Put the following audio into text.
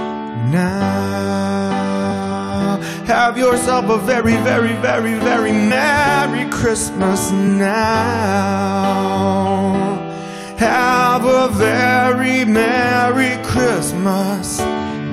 now. Have yourself a very, very, very, very merry Christmas now. Have a very merry Christmas